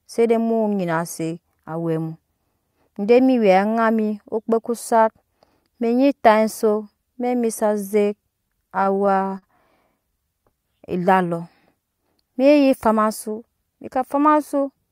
za se mu nyina se awɛ mu ede mi we aŋa mi oke ko sat minyi tap esok amɛk mi sa zek awaa elalo nyi fam asu mika fam